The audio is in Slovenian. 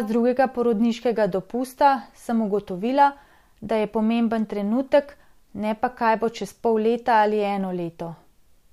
z drugega porodniškega dopusta, sem ugotovila, da je pomemben trenutek, ne pa kaj bo čez pol leta ali eno leto.